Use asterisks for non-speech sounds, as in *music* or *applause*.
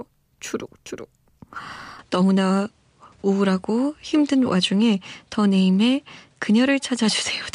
주룩주룩. 너무나 우울하고 힘든 와중에 더 네임의 그녀를 찾아주세요 *laughs*